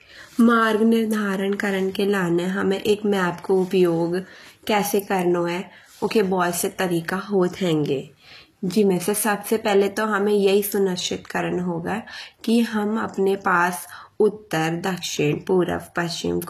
मार्ग निर्धारन करण के लाने हामें एक माप को उपयोग कैसे करनो है उके बहुत से तरीका होत हेंगे। जिमे सबसे पहिले तो हामें यही सुनिश्चित करण होगा कि हम अपने पास उत्तर दक्षिण पूरब पश्चिम